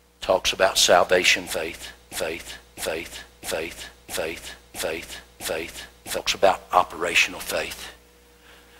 talks about salvation faith. talks about operational faith.